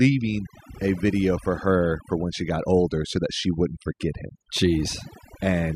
leaving a video for her for when she got older so that she wouldn't forget him. Jeez. And